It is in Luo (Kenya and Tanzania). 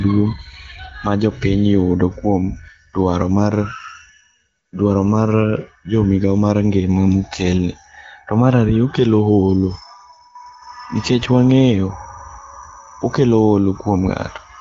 maduong' majopiny yudo kuom dwaro mar jomigao mar ngima mokel. Mar ariyo okelo olo nikech wang'eyo okelo olo kuom